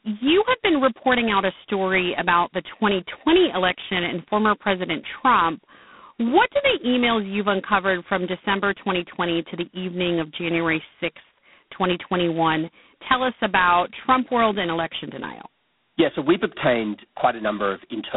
you have been reporting out a story about the 2020 election and former President Trump. What do the emails you've uncovered from December 2020 to the evening of January 6th, 2021, tell us about Trump world and election denial? Yeah, so we've obtained quite a number of internal